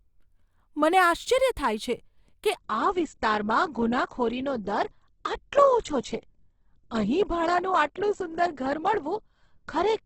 મને આશ્ચર્ય થાય છે કે આ વિસ્તારમાં ગુનાખોરીનો દર આટલો ઓછો છે! અહીં ભાડાનું આટલું સુંદર ઘર મળવું ખરેખર